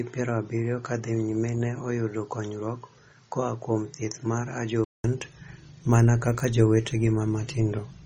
piero abiriyo ka dhii nyime ne oyudo konyruok koa kuom thieth mar 'adjuvant' mana kaka jowetegi ma matindo.